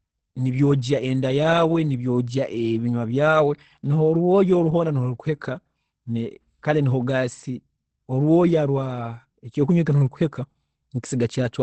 nibyojya enda yaawe, nibyojya ebinywa byaawe, niho orwooya oru hoona niho rukuhika kare niho gas, orwooya rwa ekyokunywa ahu kikuhika nikisiga